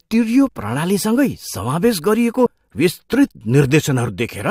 stereo प्रणालीसँगै समावेश गरिएको विस्तृत निर्देशनहरू देखेर